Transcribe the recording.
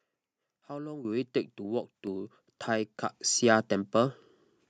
how long will it take to walk to Tai Kak Seah Temple